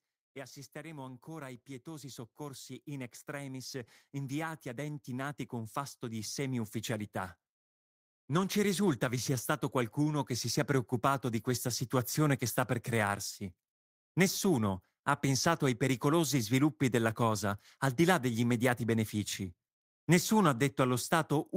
e assisteremo ancora ai pietosi soccorsi in extremis inviati ad enti nati con fasto di semi-ufficialità. Non ci risulta vi sia stato qualcuno che si sia preoccupato di questa situazione che sta per crearsi. Nessuno ha pensato ai pericolosi sviluppi della cosa, al di là degli immediati benefici. Nessuno ha detto allo Stato